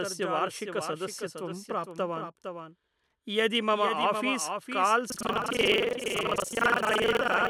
अन्तर्जालस्य वार्षिकसदस्यत्वं प्राप्तवान्, यदि मम आफ़ीस्-काल्स् मध्ये समस्या जायेत